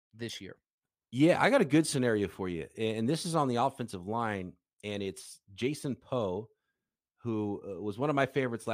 this year? Yeah, I got a good scenario for you. And this is on the offensive line and it's Jason Poe, who uh, was one of my favorites